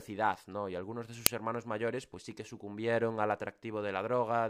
ferocidad, ¿no? Y algunos de sus hermanos mayores, pues sí que sucumbieron al atractivo de la droga,